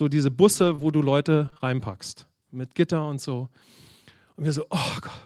diese Busse, wo du Leute reinpackst, mit Gitter und so. Und wir so, oh Gott,